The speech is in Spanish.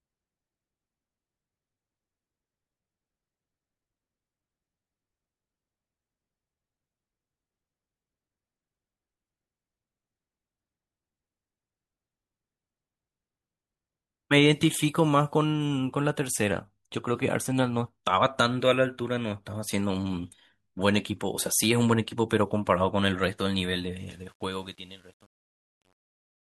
Me identifico más con, con la tercera. Yo creo que Arsenal no estaba tanto a la altura, no estaba siendo un buen equipo. O sea, sí es un buen equipo, pero comparado con el resto, el nivel de, de juego que tiene el resto, creo más que se encontró